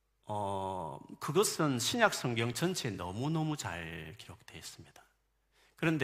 어, 그것은 신약 성경 전체에 너무너무 잘 기록되어 있습니다.